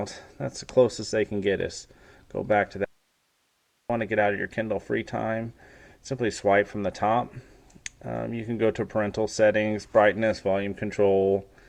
That's the closest they can get is go back to that want to get out of your Kindle free time, simply swipe from the top. Um, you can go to parental settings, brightness, volume control,